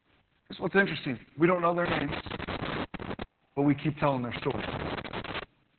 Here's what's interesting we don't know their names, but we keep telling their story.